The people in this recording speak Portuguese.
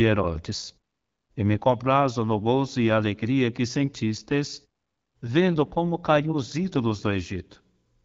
Herodes e me comprazo no gozo e alegria que sentistes, vendo como caíram os ídolos do Egito.